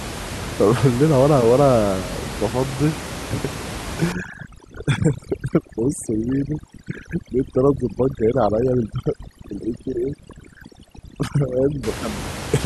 فبالليل وانا وانا بفضي بص يميني لقيت تلات ظباط جايين عليا بال بالاي كي اي فاهم كان